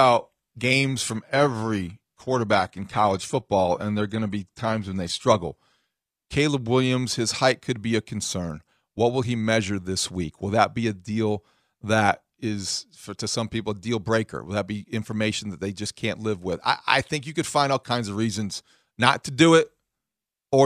out games from every quarterback in college football, and there are going to be times when they struggle. Caleb Williams, his height could be a concern. What will he measure this week? Will that be a deal that is for to some people a deal breaker? Will that be information that they just can't live with? I, I think you could find all kinds of reasons not to do it, or